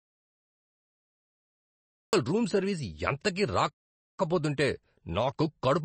hotel room service ఎంతకీ రాకపోతుంటే నాకు కడుపు